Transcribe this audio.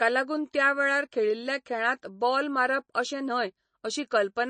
लागून त्या वेळार खेळिल्ल्या खेळांत बॉल मारप अशें न्हय अशी कल्पना